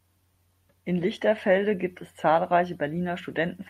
In Lichterfelde gibt es zahlreiche Berliner